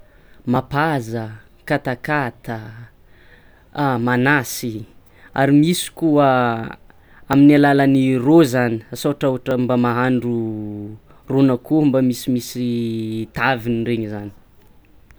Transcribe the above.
mapaza, katakata, manasy, ary misy koa amin'ny alalan'ny rô zany, asa ohatra ohatra mba mahandro rôn'akoho mba misimisy taviny reny zany